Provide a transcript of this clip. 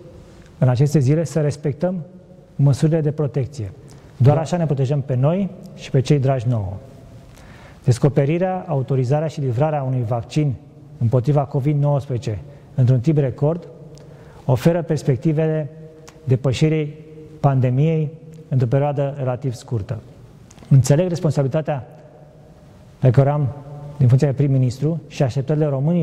în aceste zile să respectăm măsurile de protecție. Doar așa ne protejăm pe noi și pe cei dragi nouă. Descoperirea, autorizarea și livrarea unui vaccin împotriva COVID-19 într-un timp record oferă perspectivele depășirii pandemiei într-o perioadă relativ scurtă. Înțeleg responsabilitatea pe care o am din funcția de prim-ministru și așteptările românilor